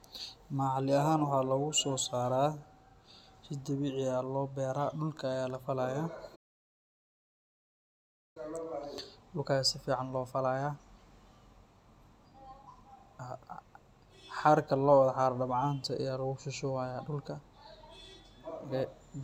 macli ahan waxa logusosarah, si deebeci aah lobeerah dulka Aya lafalaya dulka sufican lofalaya xarka lootha xaar dabcanta Aya lagu shubshubaya dulka,